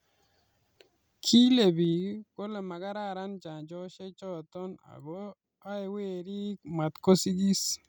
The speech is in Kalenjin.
Kile biik kole makararen chanjoishe choto ako aee werik matkosigis